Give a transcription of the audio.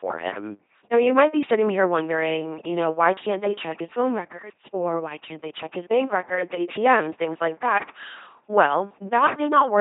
for him. Now, you might be sitting here wondering, you know, why can't they check his phone records? Or why can't they check his bank records, ATMs, things like that? Well, that did not